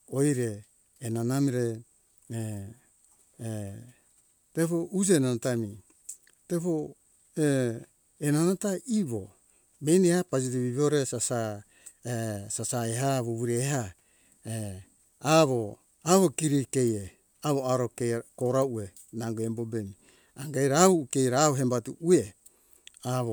oire enana mire err err tefo uje nanta mi tefo err enanata ivo meni ah pazivore sasa err sasa eha vuvure eha err avo avo kiri keie awo aro keia kora uve nango embo be mi angai rau ke rau embatu uwie awo